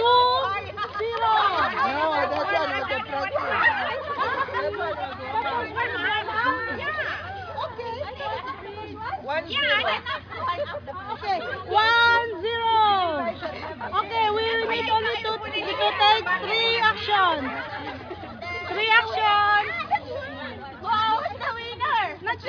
Reactions! Reactions! Wow, who's the winner? Not